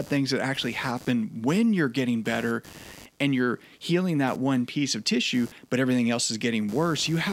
things that actually happen when you're getting better and you're healing that one piece of tissue, but everything else is getting worse, you have